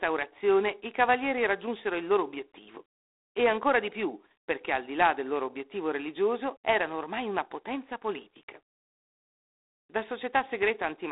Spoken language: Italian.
restaurazione, i cavalieri raggiunsero il loro obiettivo e ancora di più, perché al di là del loro obiettivo religioso erano ormai una potenza politica. Da società segreta